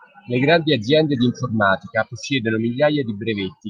Le grandi aziende di informatica possiedono migliaia di brevetti